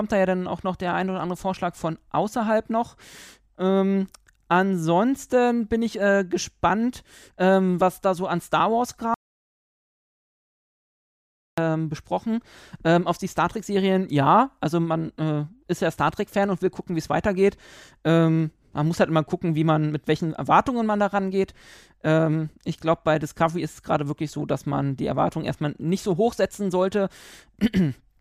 kommt da ja dann auch noch der ein oder andere Vorschlag von außerhalb noch. Ähm, ansonsten bin ich äh, gespannt, ähm, was da so an Star Wars-Kram äh, besprochen. Ähm, auf die Star Trek-Serien, ja. Also man äh, ist ja Star Trek-Fan und will gucken, wie es weitergeht. Ähm, man muss halt immer gucken, wie man, mit welchen Erwartungen man da rangeht. Ähm, ich glaube, bei Discovery ist es gerade wirklich so, dass man die Erwartungen erstmal nicht so hoch setzen sollte.